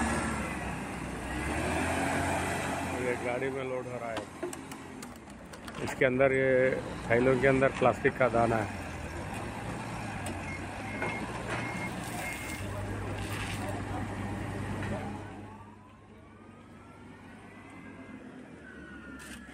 ये गाड़ी में लोड हो रहा है इसके अंदर ये थैलों के अंदर प्लास्टिक का दाना है